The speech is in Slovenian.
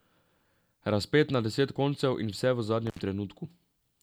Razpet na deset koncev in vse v zadnjem trenutku ...